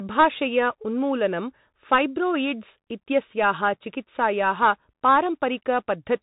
गर्भाशय उन्मूलनं, फ़ैब्रौयिड्स् इत्यस्याः चिकित्सायाः पारम्परिक पद्धतिः